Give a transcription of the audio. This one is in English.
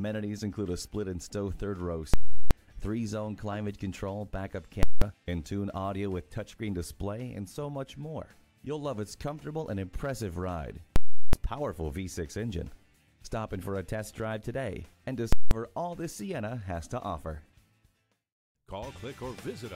Amenities include a split and stow third-row three-zone climate control, backup camera, Entune audio with touchscreen display, and so much more. You'll love its comfortable and impressive ride, powerful V6 engine. Stop in for a test drive today and discover all this Sienna has to offer. Call, click, or visit